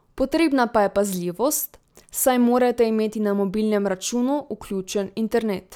Potrebna pa je pazljivost, saj morate imeti na mobilnem računu vključen internet.